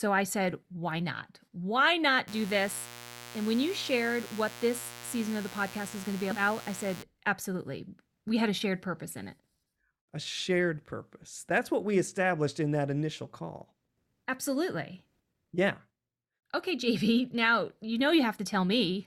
So I said, why not? Why not do this? And when you shared what this season of the podcast was going to be about, I said, absolutely. We had a shared purpose in it. A shared purpose. That's what we established in that initial call. Absolutely. Yeah. Okay, JB, now you know you have to tell me.